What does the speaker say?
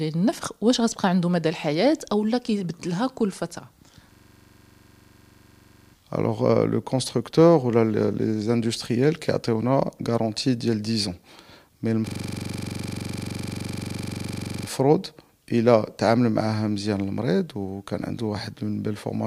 للنفخ واش غتبقى عنده مدى الحياه او لا كيبدلها كل فتره Alors, le constructeur ou les industriels qui ont garantie a 10 ans. Mais le fraude, تعامل مزيان المريض وكان عنده واحد من